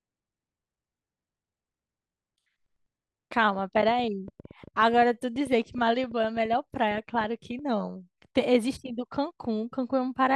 Calma, peraí. Agora tu dizer que Malibu é a melhor praia, claro que não. Te- Existindo Cancún, Cancún é um